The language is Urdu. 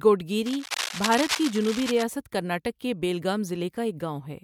گوڈگیری بھارت کی جنوبی ریاست کرناٹک کے بیلگام ضلع کا ایک گاؤں ہے۔